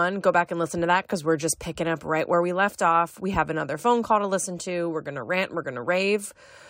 one, go back and listen to that because we're just picking up right where we left off. We have another phone call to listen to. We're going to rant. We're going to rave.